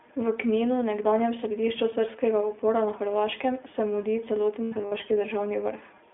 V Kninu, nekdanjem središču srbskega upora na Hrvaškem, se mudi celoten hrvaški državni vrh.